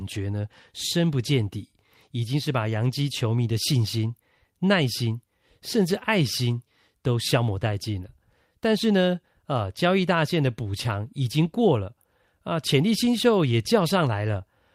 觉呢，深不见底，已经是把洋基球迷的信心、耐心，甚至爱心都消磨殆尽了。但是呢，呃，交易大限的补偿已经过了，啊，潜力新秀也叫上来了。